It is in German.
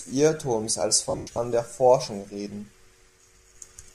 Irrtums als vom Stand der Forschung reden.